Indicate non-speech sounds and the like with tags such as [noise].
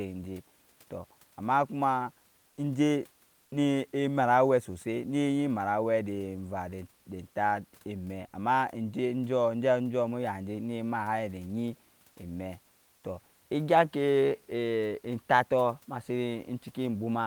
den nje tɔ amma kuma enje ne emat awɛ sosai ne enyi mat awɛ ende eva ende etat emɛ awɛ ende eva ende etat emɛ amma [hesitation] mu ya nje ne emat [unintelligible] de enyi emɛ tɔ egya eŋkee [hesitation] etats ema sin ciki eboma